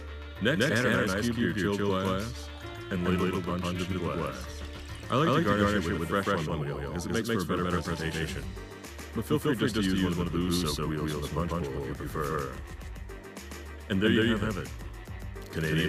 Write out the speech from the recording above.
Next, add an ice cube to your chilled glass and ladle the punch into the glass. I like to garnish it with a fresh lemon wheel because it makes for a better presentation, but feel free just to use one of the booze-soaked wheels from the punch bowl if you prefer. And there you have it Canadian